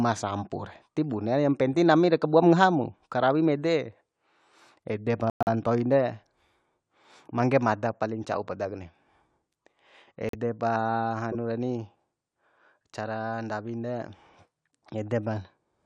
ma sampu re ti bunen yang penting nami re kabuam ngaha mu karawim ede edepa ntoin de mangge mada paling ca'u podak ni ede pa hanu reni cara ndawin de ede pa